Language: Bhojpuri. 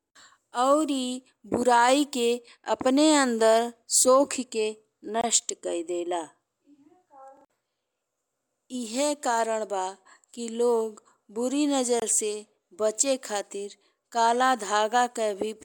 और ई बुराई के अपने अन्दर सोखी के नष्ट कई देला। एह कारण बा कि लोग बुरी नजर से बचे खातिर काला धागा के भी